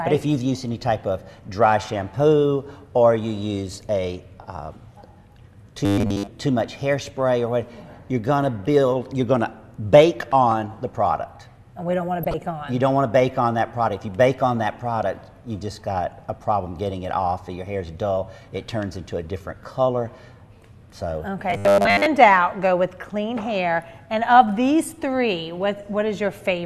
But if you've used any type of dry shampoo or you use a uh, too many, too much hairspray or what, you're gonna build, you're gonna bake on the product. And we don't want to bake on. You don't want to bake on that product. If you bake on that product, you just got a problem getting it off. Your hair's dull. It turns into a different color. So okay, so when in doubt, go with clean hair. And of these three, what what is your favorite?